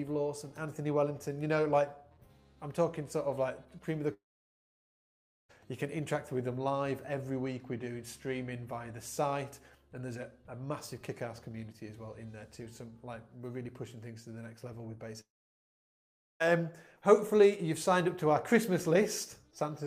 Lawson, Anthony Wellington, you know, like I'm talking sort of like cream of the You can interact with them live every week. We do streaming via the site, and there's a, a massive kick-ass community as well in there too. Some like we're really pushing things to the next level with bass Um, hopefully, you've signed up to our Christmas list, Santa's